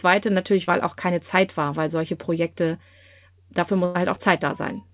Zweite natürlich, weil auch keine Zeit war, weil solche Projekte, dafür muss halt auch Zeit da sein.